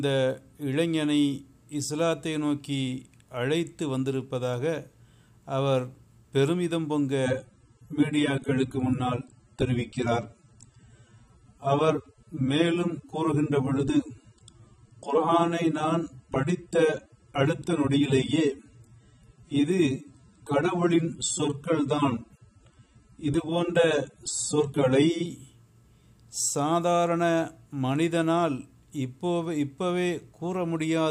இளைஞனை இஸ்லாத்தை நோக்கி அழைத்து வந்திருப்பதாக அவர் பெருமிதம் பொங்க மீடியாக்களுக்கு முன்னால் தெரிவிக்கிறார் அவர் மேலும் கூறுகின்ற பொழுது குர்ஆனை நான் படித்த அடுத்த நொடியிலேயே இது கடவுளின் சொற்கள்தான் இதுபோன்ற சொற்களை சாதாரண மனிதனால் இப்போ இப்போவே கூற முடியாது